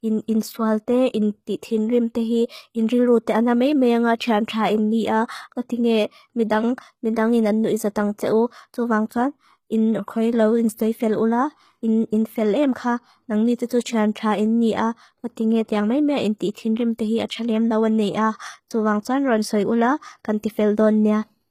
in swal te, in tin rim te hi, in rilu te a, na mei mea nga txian txa in ni a, ngati nge medang. Medang in anu isa tang te u, tu vang tuan, in okoi lau in sdoi fel ula, in fel em ka, nang nito tu txian txa in ni a, ngati nge tiang mei mea in ti tin rim te hi a txa lem lau an ne a. Tu vang tuan ronsoi ula, kan ti fel don nia.